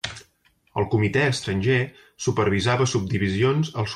El comitè estranger supervisava subdivisions al